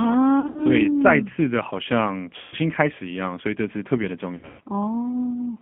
嘛，所以再次的好像重新开始一样，所以这次特别的重要。哦，